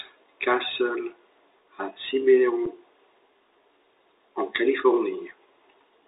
Castle, à San Simeon en Californie.